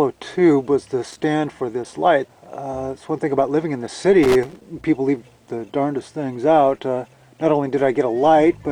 tube was the stand for this light. Uh, it's one thing about living in the city, people leave the darndest things out. Uh, not only did I get a light, but